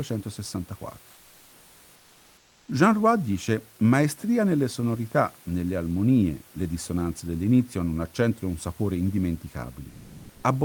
1964. Jean Roy dice maestria nelle sonorità, nelle armonie, le dissonanze dell'inizio hanno un accento e un sapore indimenticabili,